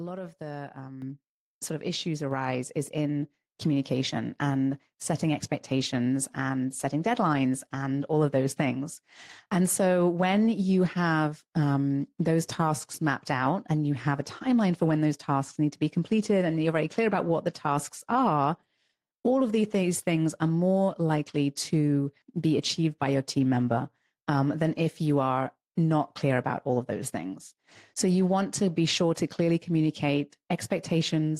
lot of the um, sort of issues arise is in communication and setting expectations and setting deadlines and all of those things. And so when you have um, those tasks mapped out and you have a timeline for when those tasks need to be completed and you're very clear about what the tasks are, all of these things are more likely to be achieved by your team member um, than if you are not clear about all of those things. So you want to be sure to clearly communicate expectations